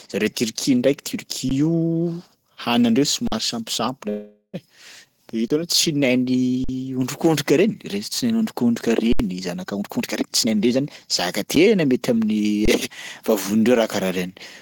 Zareo Turquie ndraiky Turquie io haninandreo somary samposampona e de hitanao tsinain'ny ondrikondrika ireny? Reny tsinain'ondrikondrika reny, zanaka ondrikondrika reny, tsinain'ireny zany zaka tena mety amin'ny vavonindreo raha karaha reny,